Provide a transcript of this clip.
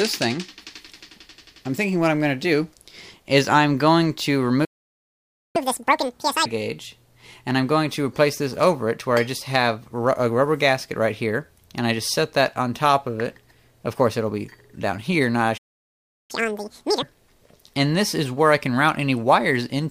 this thing, I'm thinking what I'm going to do is I'm going to remove this broken PSI gauge and I'm going to replace this over it to where I just have a rubber gasket right here and I just set that on top of it. Of course, it'll be down here, not actually on the meter and this is where I can route any wires